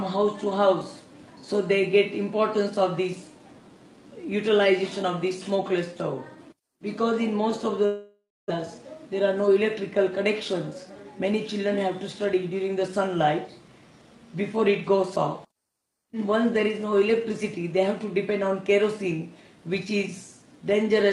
house to house so they get importance of this utilization of this smokeless stove. Because in most of the areas, there are no electrical connections. Many children have to study during the sunlight before it goes off. Once there is no electricity, they have to depend on kerosene, which is dangerous